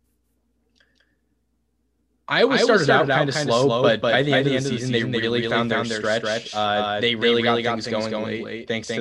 Iowa started out kind of slow, but by the end of the season, they really found their stretch. Uh, they really got things going late thanks